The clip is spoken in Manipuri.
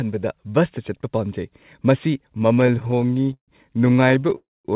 ꯍꯟꯕꯗ ꯕꯁꯇ ꯆꯠꯄ ꯄꯥꯝꯖꯩ꯫ ꯃꯁꯤ ꯃꯃꯜ ꯍꯣꯡꯉꯤ, ꯅꯨꯡꯉꯥꯏꯕ